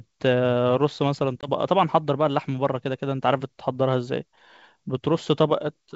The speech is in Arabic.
بترص مثلا طبقه طبعا حضر بقى اللحم بره كده كده انت عارف بتحضرها ازاي بترص طبقه